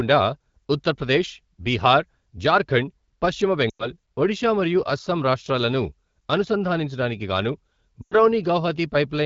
ఉత్తరప్రదేశ్, బీహార్, జార్ఖండ్, పశ్చిమ బెంగాల్, ఒడిశా మరియు అస్సాం రాష్ట్రాలను అనుసంధానించడానికి గాను బరౌని గౌహతి పైప్లైన్